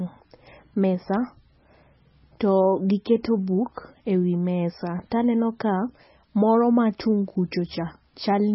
mesa to gi keto buk e wi mesa to aneno ka moro man tung kucha chal